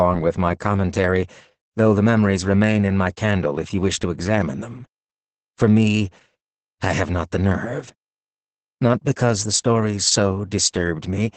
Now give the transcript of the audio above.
along with my commentary, though the memories remain in my candle if you wish to examine them. For me, I have not the nerve not because the stories so disturbed me.